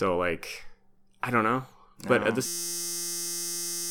so like I don't know. No. But at the